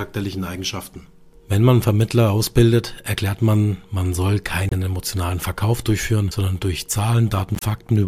charakterlichen Eigenschaften. Wenn man Vermittler ausbildet, erklärt man, man soll keinen emotionalen Verkauf durchführen, sondern durch Zahlen, Daten, Fakten